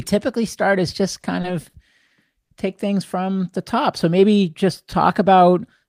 typically start is just kind of take things from the top. So maybe just talk about